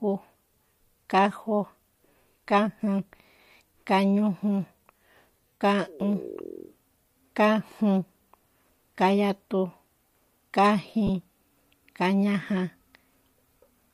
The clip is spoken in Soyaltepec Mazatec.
kanjo kajan kañuju ka'un kajun kanyatu kajin kañaja